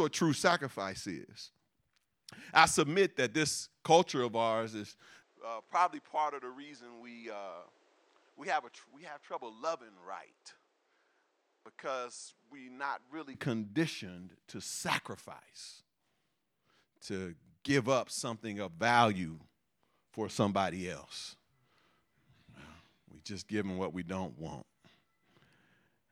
what true sacrifice is. I submit that this culture of ours is uh, probably part of the reason we, uh, we, have a tr- we have trouble loving right because we're not really conditioned to sacrifice, to give up something of value for somebody else. We just give them what we don't want.